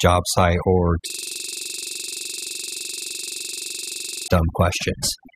job site or to dumb questions.